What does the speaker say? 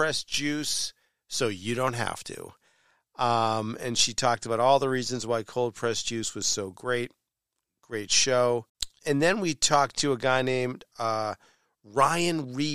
pressed juice so you don't have to. Um, and she talked about all the reasons why cold pressed juice was so great. Great show. And then we talked to a guy named uh, Ryan